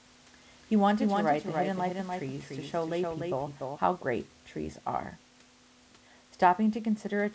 He wanted to write The Hidden Life of Trees to show lay people how great trees are. Stopping to consider a